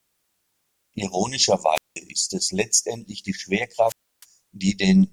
Ironischerweise ist es letztendlich die Schwerkraft, die den